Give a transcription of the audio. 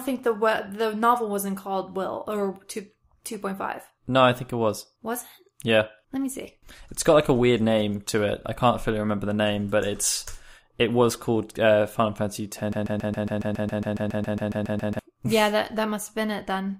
think the the novel wasn't called Will or 2 2.5. No, I think it was. Was it? Yeah. Let me see. It's got like a weird name to it. I can't fully remember the name, but it's it was called uh, Final Fantasy 10 yeah, that that must have been it then.